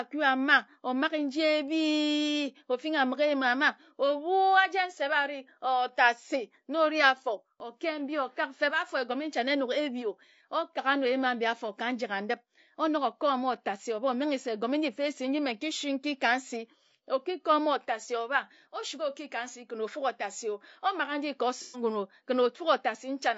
aku ama oma ge nji ebi. ofinghi abinghi egim ama ebu aje nsepe ari otasi ne ore afor okey mbi okak feb afor egome nchane enok ebi o okak anor eyim abi afor ka njak a ndip onok okr mmon otasi oba omeghe se egome nji mfa esi nga nki sui nki ka nsi okikor mor otasi oba osuk oki ka nsi ken ofok otasi o omaga nji kor osor ngun ken ofok otasi nchane